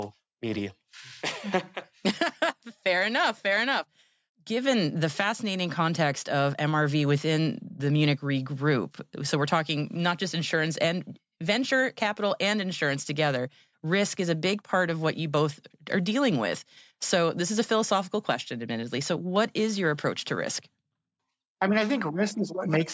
medium. fair enough. Fair enough. Given the fascinating context of MRV within the Munich Re group, so we're talking not just insurance and venture capital and insurance together, risk is a big part of what you both are dealing with. So, this is a philosophical question, admittedly. So, what is your approach to risk? I mean, I think risk is what makes